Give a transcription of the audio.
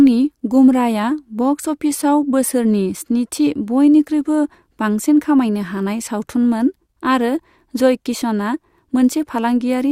गुमराया box अफिसयाव बोसोरनि स्निथि बयनिख्रुयबो बांसिन खामायनो हानाय सावथुनमोन आरो जय किशनया मोनसे फालांगियारि